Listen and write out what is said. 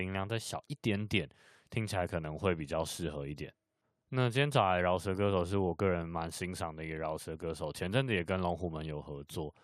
音量再小一点点，听起来可能会比较适合一点。那今天找来饶舌歌手是我个人蛮欣赏的一个饶舌歌手，前阵子也跟龙虎门有合作，